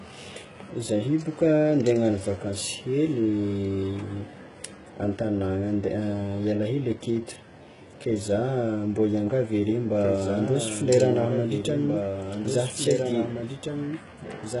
Zah io toa ka ande hagnagno vakansy hely an-tagnana nde hiala hely aketo, ke zah mbô hiangavy are mba handrozy fleranah mandritran'ny zah tsy aketo.